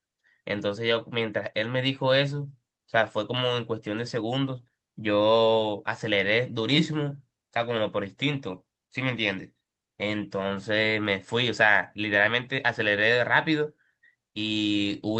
Entonces yo, mientras él me dijo eso, o sea, fue como en cuestión de segundos, yo aceleré durísimo, o sea, como por instinto, ¿sí me entiendes? Entonces me fui, o sea, literalmente aceleré rápido y huí